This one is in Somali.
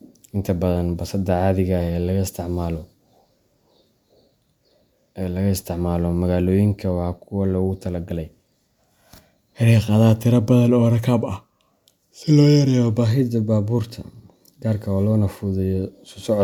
inta badan basaska caadiga ah ee laga isticmaalo magaalooyinka waa kuwa loogu talagalay inay qaadaan tiro badan oo rakaab ah, si loo yareeyo baahida baabuurta gaarka ah loona fududeeyo isu socodka